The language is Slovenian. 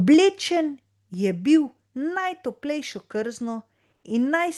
Oblečen je bil v najtoplejše krzno in